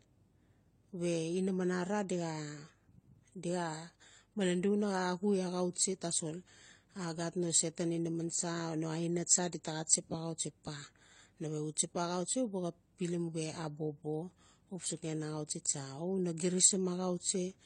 we inaman arara di xa di xa malen di we na xui axautsi tasol a gat no certain inaman tsa o no aina tsa di ta xa tsip axautsi paa nawe u tsip axautsi uba xap pilim we a bobo u ba suk ngen axautsi tsa o una girisim axautsi